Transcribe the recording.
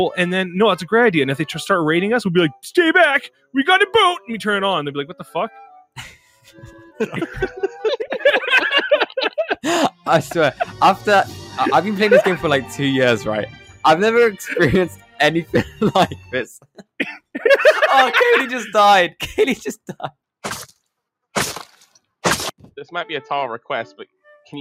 and then no, that's a great idea. And if they start raiding us, we'll be like, "Stay back! We got a boat!" And we turn it on. They'll be like, "What the fuck?" I swear, after I've been playing this game for like two years, right? I've never experienced anything like this. oh, Kaylee just died. Kaylee just died this might be a tall request, but can you